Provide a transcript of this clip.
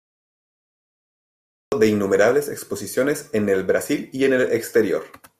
de innumerables exposiciones en el Brasil y en el exterior.